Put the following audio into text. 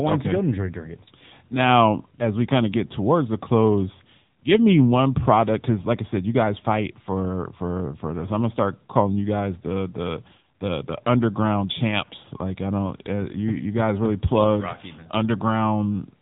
wines okay. you don't enjoy drinking. Now, as we kind of get towards the close, give me one product because, like I said, you guys fight for for for this. I'm gonna start calling you guys the the the the underground champs. Like I don't, uh, you you guys really plug Rocky, underground